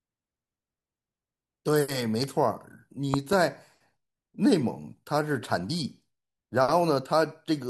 对，没错儿，你在内蒙，它是产地，然后呢，它这